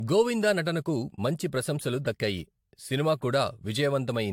గోవిందా నటనకు మంచి ప్రశంసలు దక్కాయి, సినిమా కూడా విజయవంతమైయింది